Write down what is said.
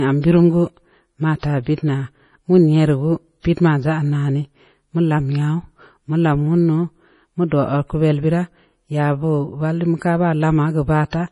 nyam birim gu, maa taa bidnna, nwun nyerii gu, bid ma zaan naneh, mu lam nyau, mu lam nwundu mu doo odkuvel beuraa, yaa boo vallin mu ka, baa lama keu baa taa,